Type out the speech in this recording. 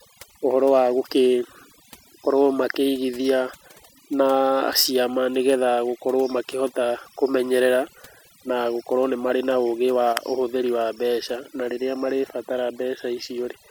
ũhoro wa gũkĩkorwo magĩkĩigithia na ciama, nĩgetha gũkorwo makĩhota kũmenyerera na gũkorwo nĩ marĩ na ũgĩ wa ũhũthĩri wa mbeca, na rĩrĩa marĩbatara mbeca icio rĩ,